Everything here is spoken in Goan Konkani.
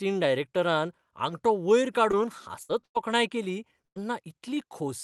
डायरेक्टरान आंगठो वयर काडून हांसत तोखणाय केली तेन्ना इतली खोस